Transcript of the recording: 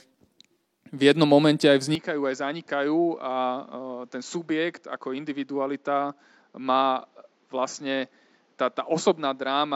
v jednom momente aj vznikajú, aj zanikajú a e, ten subjekt ako individualita má vlastne, tá, tá osobná dráma